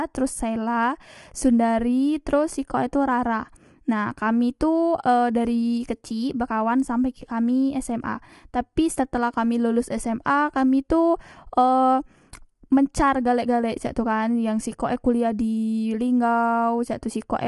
terus sela sundari teros sikok e tu rara nah kami tu e dari kecik bekawan sampe kami sma tapi setelah kami lolos sma kami tu e mencar galek galek cak tu kan yang sikok e kuliah di linggau cak tu sikok e